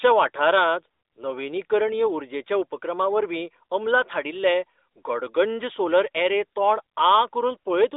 वाठारांत नविनीकरणीय उर्जेच्या उपक्रमावरवीं अंमलांत हाडिल्ले गडगंज सोलर ऍरे तोंड आं करून पळयत